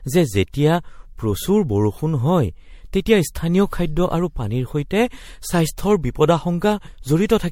যে যেতিয়া প্ৰচুৰ বৰষুণ হয় তেতিয়া স্থানীয় খাদ্য আৰু পানীৰ সৈতে স্বাস্থ্যৰ বিপদাশংকা জড়িত